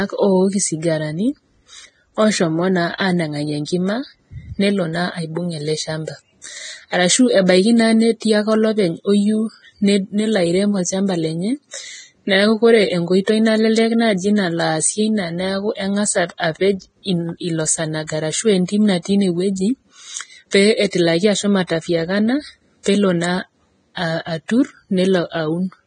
ook isigarani, oshomo naa anangaki enkima , nelo naa aibung' ele shamba . Arashu etii naake olopeny oyou nelo airem olchamba lenye, neaku ore enkoitoi naalelek naaji naasie Ina naa engas apej ilo sanag arashu entim natii ine wueji pee etilaki ashomo atafuakana, peelo naa atur, neelo aun .